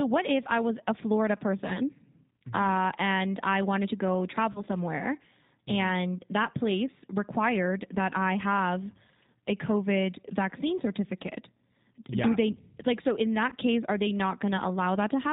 what if I was a Florida person, mm-hmm. uh, and I wanted to go travel somewhere, mm-hmm. and that place required that I have a COVID vaccine certificate. Yeah. Do they like so? In that case, are they not going to allow that to